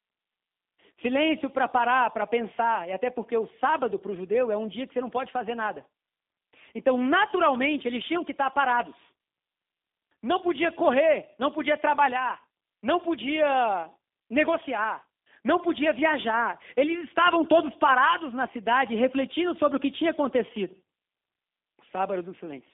Silêncio para parar, para pensar, e até porque o sábado para o judeu é um dia que você não pode fazer nada. Então, naturalmente, eles tinham que estar parados. Não podia correr, não podia trabalhar, não podia negociar, não podia viajar. Eles estavam todos parados na cidade, refletindo sobre o que tinha acontecido. O sábado do silêncio.